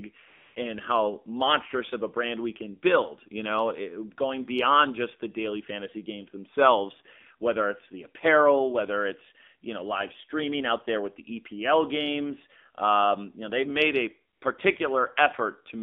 and how monstrous of a brand we can build, you know, it, going beyond just the daily fantasy games themselves, whether it's the apparel, whether it's, you know, live streaming out there with the EPL games. Um, you know, they've made a particular effort to